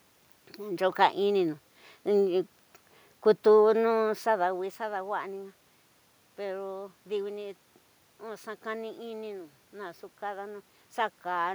nanyo kaininu, kutunu xadawi, xadawa'aninga, pero diwini xa kani'ininu naxu kadanu, xa kanu,